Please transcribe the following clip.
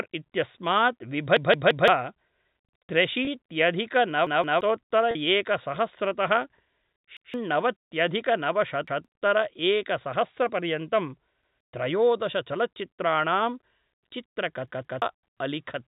इत्यस्मात् विभज्य सः, त्र्यशीत्यधिकनवशतोत्तरएकसहस्रतः षण्णवत्यधिकनवशतोत्तरएकसहस्रपर्यन्तं त्रयोदशचलच्चित्राणां चित्रकथाः अलिखत्।